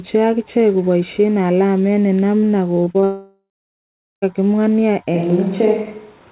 akicheg koboishen alamet nenamna kobor nekikimwa nia eng icheg.